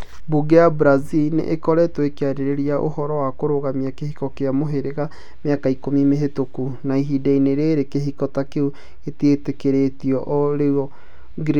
Bunge ya Brazil nĩ ĩkoretwo ĩkĩarĩrĩria ũhoro wa kũrũgamia kĩhiko kĩa mũhĩrĩga mĩaka ikũmi mĩhĩtũku, na ihinda-inĩ rĩrĩ kĩhiko ta kĩu gĩtĩkĩrĩtio o Rio